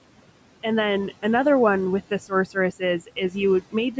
and then another one with the sorceresses is you made the